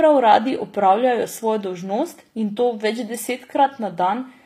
prav radi opravljajo svojo dolžnost, in to večdesetkrat na dan,